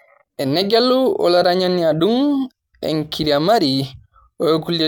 Enegelu olaranyani adung' enkiriamari orkulie